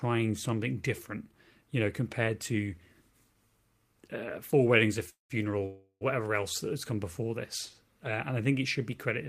trying something different, you know, compared to uh, Four Weddings, a Funeral, whatever else that has come before this. Uh, and I think it should be credited